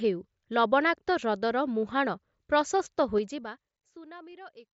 ଲବଣାକ୍ତ ହ୍ରଦର ମୁହାଁଣ ପ୍ରଶସ୍ତ ହୋଇଯିବା ସୁନାମିର ଏକ